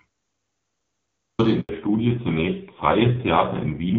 wurde in der Studie zunächst „freies Theater in Wien“